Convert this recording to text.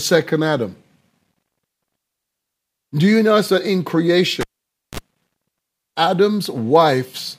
second Adam? Do you notice that in creation, Adam's wife's